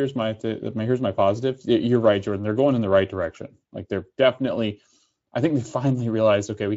here's my, th- my here's my positive. You're right, Jordan. They're going in the right direction. Like they're definitely. I think they finally realized, okay, we